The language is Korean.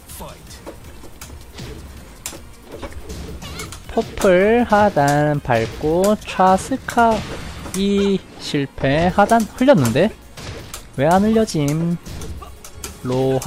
퍼플 하단 밟고 차스카 이 실패 하단 흘렸는데 왜 안 흘려짐 로하